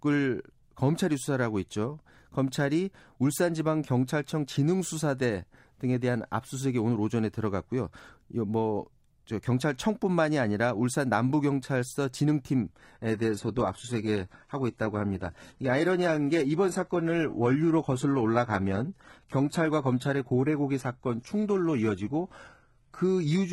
의혹을 검찰이 수사를 하고 있죠. 검찰이 울산지방경찰청 지능수사대 등에 대한 압수수색이 오늘 오전에 들어갔고요. 뭐 경찰청뿐만이 아니라 울산 남부경찰서 진흥팀에 대해서도 압수수색에 하고 있다고 합니다. 이 아이러니한 게 이번 사건을 원류로 거슬러 올라가면 경찰과 검찰의 고래고기 사건 충돌로 이어지고 그 이유